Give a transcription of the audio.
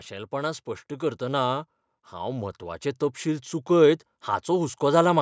खाशेलपणां स्पश्ट करतना हांव म्हत्वाचे तपशील चुकयत हाचो हुसको जाला